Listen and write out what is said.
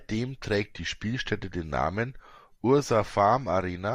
Seitdem trägt die Spielstätte den Namen "Ursapharm-Arena